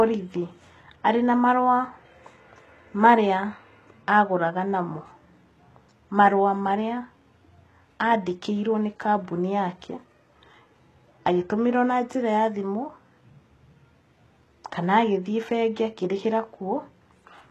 borithi arĩ na marũa marĩa agũraga namo. Marũa marũa marĩa andĩkĩirwo nĩ kambuni yake agĩtũmĩrwo na njĩra ya thimũ, kana agĩthiĩ bengi akĩrĩhĩra kuo.